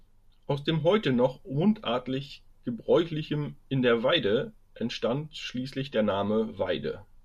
Aus dem heute noch mundartlich gebräuchlichen "In der Weide" entstand schließlich der Name Weide.